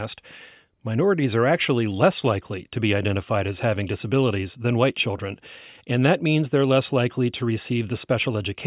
minorities are actually less likely to be identified as having disabilities than white children, and that means they're less likely to receive the special education